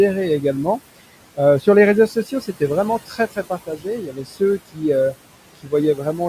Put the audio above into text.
serré également. sur les réseaux sociaux, c'était vraiment très, très partagé. Il y avait ceux qui qui voyait vraiment